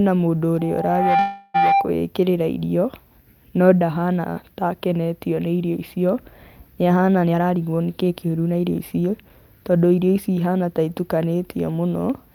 mũndũ ũrĩa ũrageria kwĩĩkĩrĩra irio, no ndahana ta akenetio nĩ irio icio, nĩ ahana nĩ ararigwo nĩkĩĩ kĩũru na irio icio, tondũ irio ici ihana ta itukanĩtio mũno,